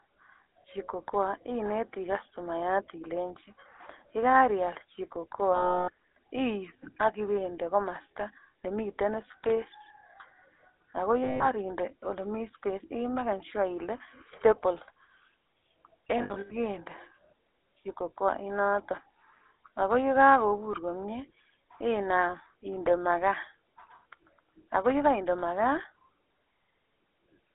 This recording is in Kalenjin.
jiko koa ineti customayat Ilenjin yikariyat jiko koa iib ak ibeinde komasta nemiten space ago yekarinde ole miten space Ii magen sure Ile stable en olekende jiko koa inoton ago kikakobur komnyeee inam indee makaa ago yekarinde makaa